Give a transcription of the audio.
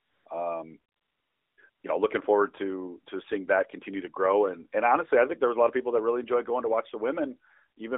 Um, you know, looking forward to to seeing that continue to grow. And and honestly, I think there was a lot of people that really enjoyed going to watch the women even